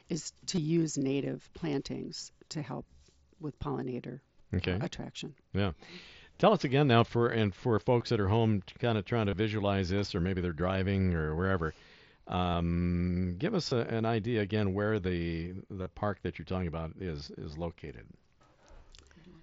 is to use native plantings to help with pollinator okay. attraction. Yeah. Tell us again now for and for folks that are home kind of trying to visualize this or maybe they're driving or wherever. Um, give us a, an idea again where the the park that you're talking about is is located